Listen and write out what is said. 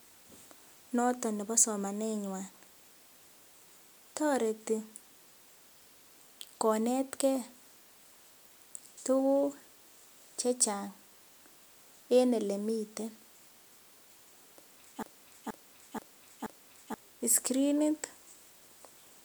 noton nebo somanet nywan toreti konetgee tuguk chechang en elemiten scrinit